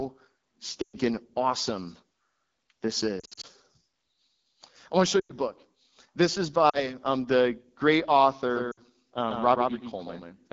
stinking awesome this is. I want to show a book. This is by um, the great author, uh, Robert E. Coleman.